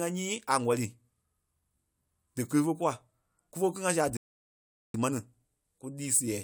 ŋá nyíi a ŋ̀wɛlii dí kíli fé kûa kúfe kú kíli ŋá siai a dí maa mɛni kú líi sèɛɛi.